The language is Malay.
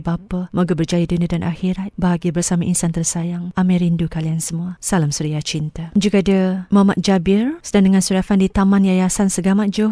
bapa. Moga berjaya dunia dan akhirat. Bahagia bersama insan tersayang sayang. Amin rindu kalian semua. Salam suria cinta. Juga ada Muhammad Jabir sedang dengan Surafan di Taman Yayasan Segamat Johor.